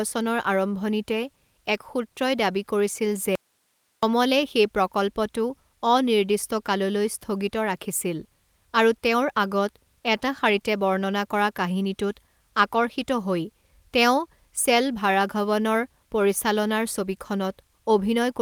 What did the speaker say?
চনৰ আৰম্ভণিতে এক সূত্ৰই দাবী কৰিছিল যে কমলে সেই প্ৰকল্পটো অনিৰ্দিষ্ট কাললৈ স্থগিত ৰাখিছিল আৰু তেওঁৰ আগত এটা শাৰীতে বৰ্ণনা কৰা কাহিনীটোত আকৰ্ষিত হৈ তেওঁ চেলভাৰাঘৱনৰ পৰিচালনাৰ ছবিখনত অভিনয়